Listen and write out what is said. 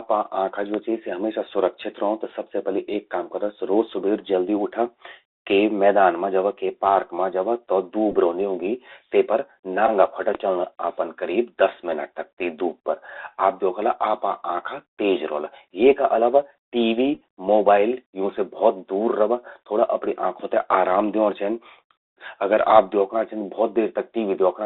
आपा आंखां ज्वो छिन सि हमेशा सुरक्षित रौं। त सबसे पलि एक काम करा। रोज सुबेर जल्दि उठा। के मैदान मां जावा। के पार्क मां जावा, तौ दूब रौंदि उग्यीं। ते पर नांगा ख्वटा चल्लं आपन करीब दस मिनट तक, तीं दूब पर। आप द्योखला, आपा आंखा तेज रौला। ये का अलावा टीवी मोबाइल। यूं से भौत दूर रवा। थोड़ा अपणि आंख्यूं ते आराम द्यौण चेंद। अगर आप द्योखणां छिन, भौत देर तक टीवी द्योखणा